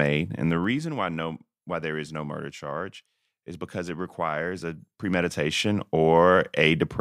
made, and the reason why no why there is no murder charge is because it requires a premeditation or a depraved